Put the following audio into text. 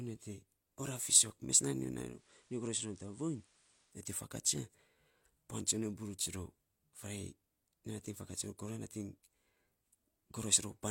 nyo te fakats ya, puan tsonyo buruts rou, farei kora nating goros non